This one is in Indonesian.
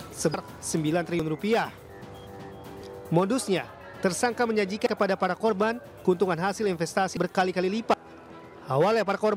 sebesar 9 triliun rupiah. Modusnya, tersangka menyajikan kepada para korban keuntungan hasil investasi berkali-kali lipat. Awalnya para